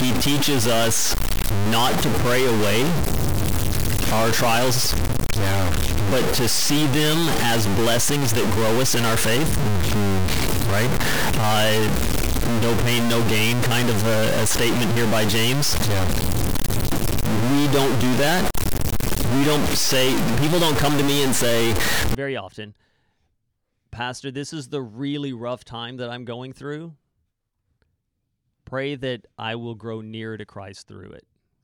he teaches us not to pray away our trials. Yeah. But to see them as blessings that grow us in our faith. Mm-hmm. Right? Uh, no pain, no gain kind of a, a statement here by James. Yeah. We don't do that we don't say people don't come to me and say very often pastor this is the really rough time that i'm going through pray that i will grow near to christ through it